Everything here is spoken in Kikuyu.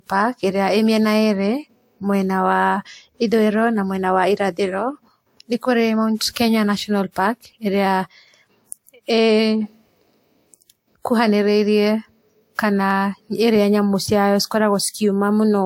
park ĩrĩa ĩĩ mĩene ĩrĩa ĩĩ mwena wa ithũĩro na mwena wa irathĩro, nĩ kũrĩ Mt Kenya National Park ĩrĩa ĩĩ kuhanĩrĩirie kana ĩrĩa nyamũ ciayo ikoragwo ikiuma mũno